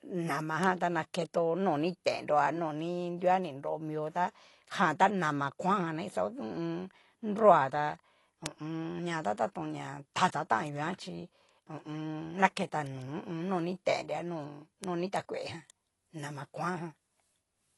nama ján ta naketo nó ni ten nro a noni. nunguan ni nro mio tá jan ta nama kuan jan na kixao hu u un. nroa tá hu u u. ña jan ta tatón ña tata tan nguan chí, hu. naketa nó ho o on. no ni ten'nre a no, no ni ta kue jan nama kuan ján.